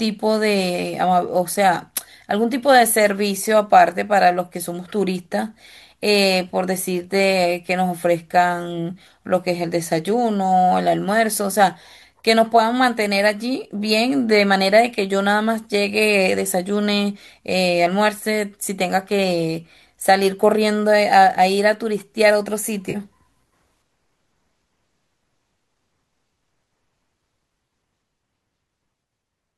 tipo de, ama- o sea, algún tipo de servicio aparte para los que somos turistas eh, por decirte que nos ofrezcan lo que es el desayuno, el almuerzo, o sea, que nos puedan mantener allí bien, de manera de que yo nada más llegue, desayune, eh, almuerce, si tenga que salir corriendo eh, a, a ir a turistear a otro sitio.